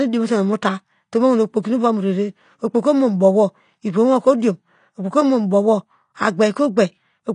omo bowo idiom vi